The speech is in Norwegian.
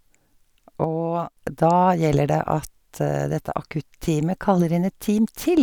Og da gjelder det at dette akutt-teamet kaller inn et team til.